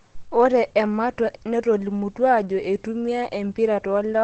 ore ematwa netolimutuo aajo eitumia empira toolewa